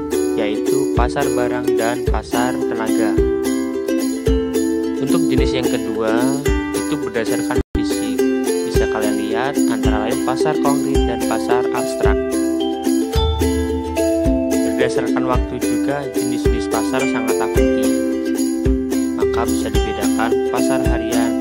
yaitu pasar barang dan pasar tenaga. Untuk jenis yang kedua, itu berdasarkan fisik. Bisa kalian lihat antara lain pasar konkret dan pasar abstrak. Berdasarkan waktu juga, jenis-jenis pasar sangat akuti. Maka bisa dibedakan pasar harian